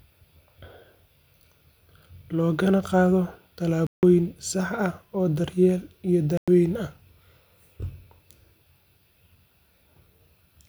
loogana qaado talaabooyin sax ah oo daryeel iyo daaweyn ah.